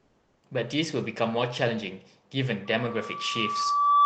but this will become more challenging given demographic shifts